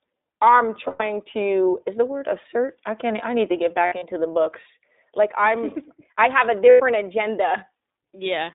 I'm trying to. Is the word assert? I can't. I need to get back into the books. Like I'm. I have a different agenda yeah